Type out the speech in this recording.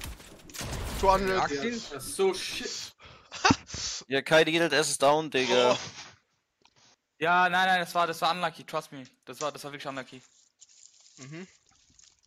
200. Ja, das ist so shit. ja, Kai, die geht halt erst down, Digga. Oh. Ja, nein, nein, das war, das war unlucky, trust me. Das war, das war wirklich unlucky. Mhm.